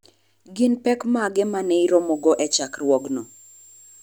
Gin pek mage ma ne iromogo e chokruogno?